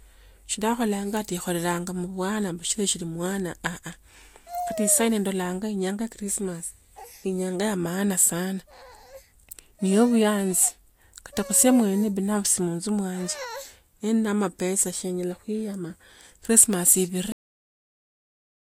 chi ndakhola ati khalolanga mubwana aa, kati saino ndola inyanga ya christmas, inyanga ya maana sana. Ne ya obuyanzi, katokho semwini binafsi monzo mwanji, ne nda na mapesa shinyala khuiyama krismasi iphiree